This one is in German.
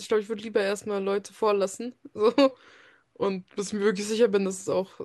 ich glaube, ich würde lieber erstmal Leute vorlassen. So, und bis ich mir wirklich sicher bin, dass es auch